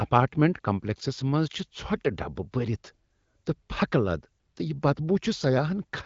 apartment complexes منٛز چھ ژھوٹہٕ ڈبہٕ بٔرتھ تہٕ پھكہٕ لد تہ یہِ بدبوٗ چھُ سیاحن